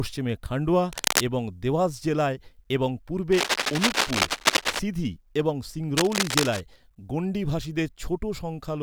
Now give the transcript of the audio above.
পশ্চিমে খান্ডোয়া এবং দেওয়াস জেলায় এবং পূর্বে অনুপপুর, সিধি এবং সিংরৌলি জেলায় গোন্ডি ভাষীদের ছোট সংখ্যালঘুদের